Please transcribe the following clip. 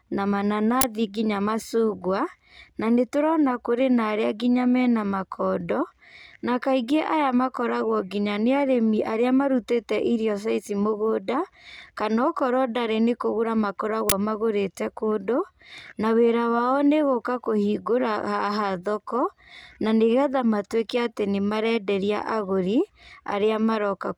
na mananathi nginya macingwa, na nĩtũrona kũrĩ arĩa nginya mena makondo, na kaingĩ aya makoragwo nginya nĩ arĩmi arĩa marutĩte irio ta ici mũgũnda, kana okorwo ndarĩ nĩkũgũra makoragwo magũrĩte kũndũ, na wĩra wao nĩgũka kũhingũra haha thoko, na nĩgetha matuĩke atĩ nĩmarenderia agũri, arĩa maroka